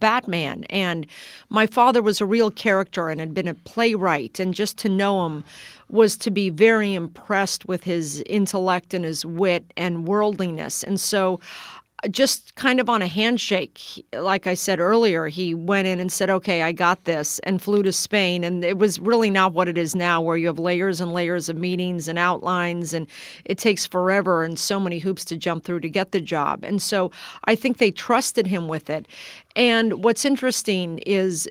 Batman. And my father was a real character and had been a playwright, and just to know him was to be very impressed with his intellect and his wit and worldliness. And so just kind of on a handshake, like I said earlier, he went in and said, Okay, I got this, and flew to Spain. And it was really not what it is now, where you have layers and layers of meetings and outlines, and it takes forever and so many hoops to jump through to get the job. And so I think they trusted him with it. And what's interesting is